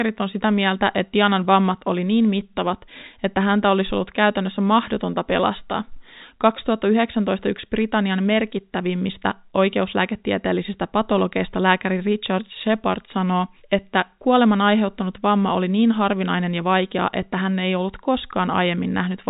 on sitä mieltä, että Dianan vammat oli niin mittavat, että häntä olisi ollut käytännössä mahdotonta pelastaa. 2019 yksi Britannian merkittävimmistä oikeuslääketieteellisistä patologeista lääkäri Richard Shepard sanoo, että kuoleman aiheuttanut vamma oli niin harvinainen ja vaikea, että hän ei ollut koskaan aiemmin nähnyt